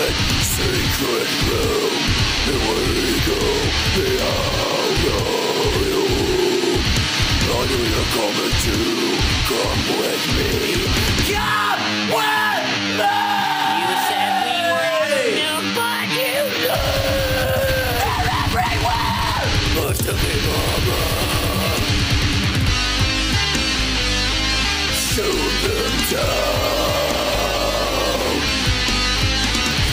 sacred room. Here we go. The hour. I knew you coming to. Come with me.